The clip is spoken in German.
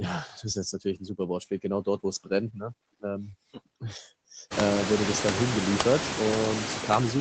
ja, das ist jetzt natürlich ein super Wortspiel, genau dort, wo es brennt, ne? Ähm, äh, wurde das dann hingeliefert und kam